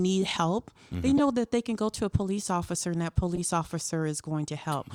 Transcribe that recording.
need help, mm-hmm. they know that they can go to a police officer, and that police officer is going to help.